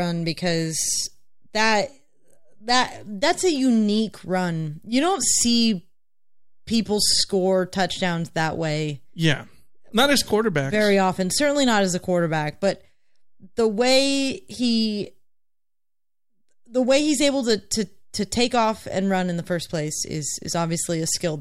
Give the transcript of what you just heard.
run because that that that's a unique run. You don't see people score touchdowns that way. Yeah, not as quarterback very often. Certainly not as a quarterback, but the way he the way he's able to to to take off and run in the first place is is obviously a skill